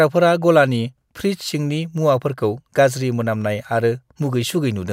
बायग्राफोरा गलानि फ्रिड्ज सिंनि मुवाफोरखौ गाज्रि मोनामनाय आरो मुगै-सुगै